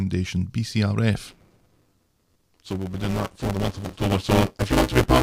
Foundation, BCRF. So we'll be doing that for the month of October. So if you want to be part